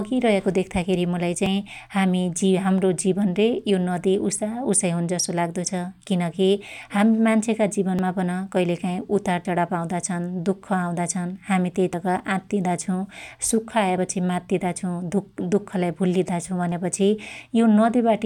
बगिरयाको देख्दाखेरी मुलाई चाई हामि जे हाम्रो जिवन रे यो नदि उसा उसाइ हुन जसो लाग्दो छ । किनकी हामि मान्छेका जीवनमा पन कइलेकाई उतारचडाप आउदा छन्, दुख आउदा छन हामी त्यइतक आत्तीदा छु, सुख आयापछी मात्तीदा छु दुखऽ दुख्खलाई भुल्लीदा छु भन्यापछि यो नदिबाटी